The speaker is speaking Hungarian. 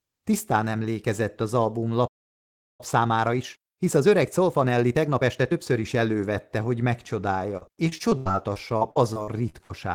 Tisztán emlékezett az album lapszámára is, hisz az öreg Colfanelli tegnap este többször is elővette, hogy megcsodálja, és csodáltassa a pazar ritkaságot.